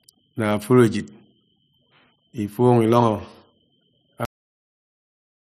ná áfúd ájid ifúño idóñó